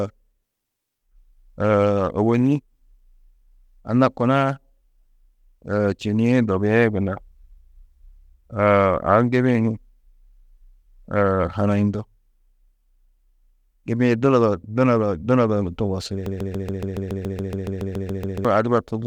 ôwonni anna kuna-ã čênie yê dobia yê gunna aũ gibi-ĩ hi hanayundú, gibi-ĩ dunodo, dunodo, dunodo di adiba tuzoo